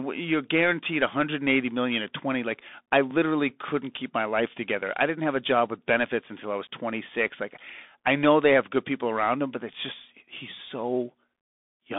and you're guaranteed 180 million at 20 like i literally couldn't keep my life together i didn't have a job with benefits until i was 26 like i know they have good people around him but it's just he's so